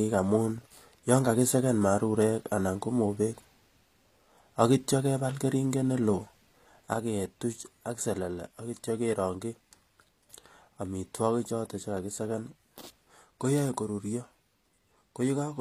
amun yan kakisakan marurek anan ko mopek ak yetya kepal keringet ne loo ak ketuch ak selele ak yetya kerang'chi amitwogik chotok che kakisakan ko yae korurya. Ko ye